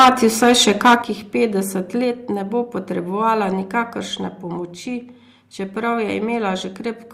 mati vsaj še kakih petdeset let ne bo potrebovala nikakršne pomoči, čeprav je imela že krepko